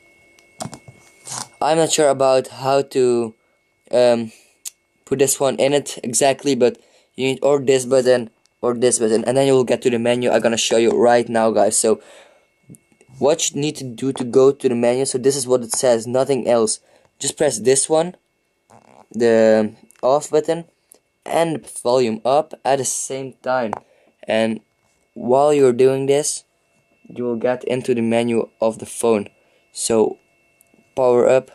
I'm not sure about how to um, put this one in it exactly but you need or this button or this button and then you will get to the menu I'm gonna show you right now guys so what you need to do to go to the menu so this is what it says nothing else just press this one the off button and volume up at the same time and while you're doing this you will get into the menu of the phone so power up